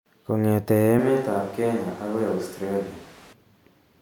Kongete emet ap kenya akoi Australia ,